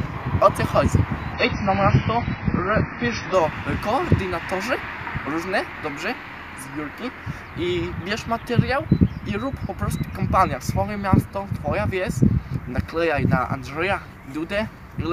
O co chodzi? Idź na miasto, pisz do koordynatorzy różne, dobrze, z i bierz materiał i rób po prostu kampania. Swoje miasto, twoja wieś, naklejaj na Andrzeja Dudę, ile